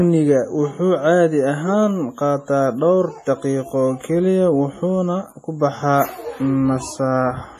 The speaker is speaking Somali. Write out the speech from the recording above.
angina wuxuu caadi ahaan qaataa dhowr daqiiqo oo keliya wuxuuna ku baxaa